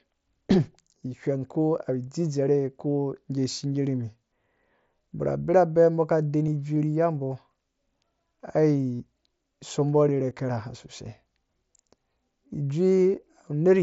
gwheng ko a dzi ddzerhe ko gee shigee rimi bor abirabe bo ka den ijui ri ya bo ai sombo arherhe sosai ijui awu uner